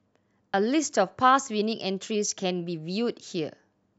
a list of past winning entries can be viewed here